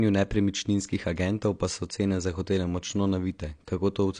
nepremičninskih agentov pa so cene za hotele močno navite, kako to